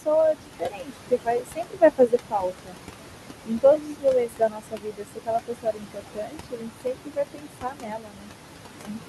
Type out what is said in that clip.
pessoa diferente, porque faz- sempre vai fazer falta. Em todos os momentos da nossa vida, se aquela pessoa era importante, a gente sempre vai pensar nela, né? Sempre